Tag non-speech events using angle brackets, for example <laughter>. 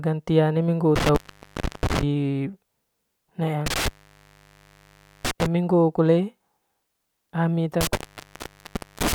bergantian eme ngoo <unintelligible> eme ngoo kole ami eta